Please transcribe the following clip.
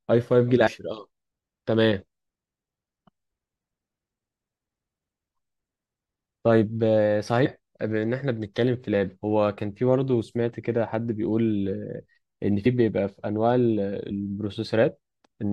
اي 5 جيل 10 اه تمام طيب آه، صحيح بما ان احنا بنتكلم في لاب هو كان في برضه سمعت كده حد بيقول آه، ان في بيبقى في انواع ال- البروسيسورات ان